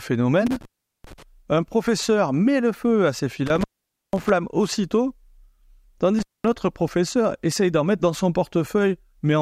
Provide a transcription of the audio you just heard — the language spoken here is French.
phénomène. Un professeur met le feu à ces filaments s'enflamment aussitôt, tandis autre professeur essaye d'en mettre dans son portefeuille, mais